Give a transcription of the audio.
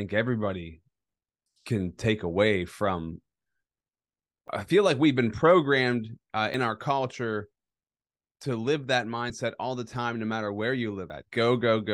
think everybody can take away from. I feel like we've been programmed uh, in our culture to live that mindset all the time, no matter where you live at. Go, go, go,